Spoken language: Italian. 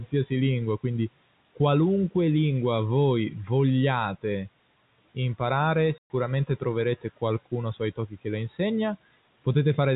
qualsiasi lingua, quindi qualunque lingua voi vogliate imparare, sicuramente troverete qualcuno su Italki che la insegna, potete fare